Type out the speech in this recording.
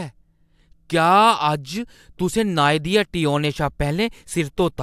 ऐ ! क्या अज्ज तुसें नाई दी हट्टी औने शा पैह्‌लें सिर धोता